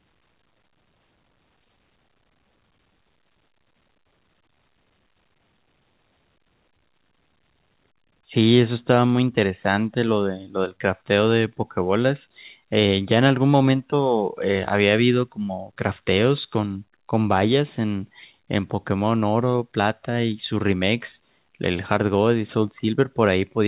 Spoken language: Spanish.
Sí, eso estaba muy interesante, lo de lo del crafteo de pokebolas. Eh, ya en algún momento eh, había habido como crafteos con, con vallas en, en Pokémon Oro, Plata y sus remakes, el Hard Gold y Soul Silver. Por ahí